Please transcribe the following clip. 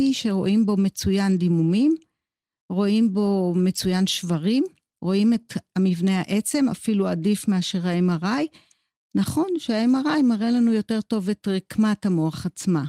שרואים בו מצוין דימומים, רואים בו מצוין שברים, רואים את המבנה העצם, אפילו עדיף מאשר ה-MRI, נכון שה-MRI מראה לנו יותר טוב את רקמת המוח עצמה.